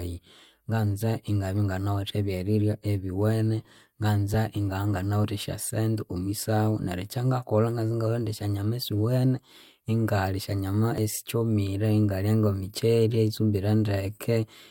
nganza ingabya inganawithe ebyerirya biwene, nganza inganganawithe esyasente omwisahu. Neryu ekyangakolha nganza ingarondya esyanyama esiwene, ingalya esyanyama esikyomire ingalya ngemikyeri, eyitsumbire ndeke,